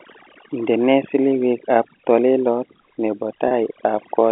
indenee selewek ab talelot nebo tai ab kot